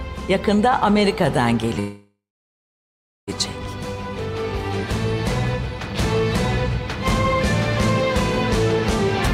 Yakında Amerika'dan gelecek.